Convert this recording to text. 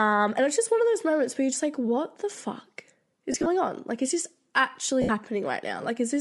Um and it's just one of those moments where you're just like, what the fuck is going on? Like is this actually happening right now? Like is this